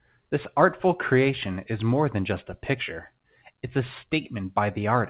This artful creation is more than just a picture, it's a statement by the